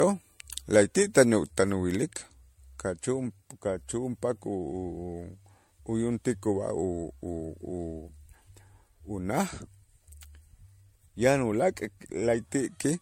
la'ayti' tan u- tan uwilik kachu'un- kachu'unpakoo' uyuntik ub'aj u- u- u- unaj yan ulaak' la'ayti' ki'